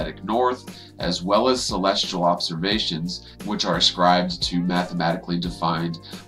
north, as well as celestial observations, which are ascribed to mathematically defined